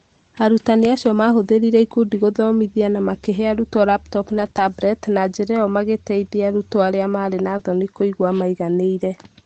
Arutani acio maahũthĩrire ikundi gũthomothia na makĩhe arutwo laptopu na tableti, na njĩra ĩyo magĩteithia arutwo arĩa maarĩ na thoni kũigua maiganĩire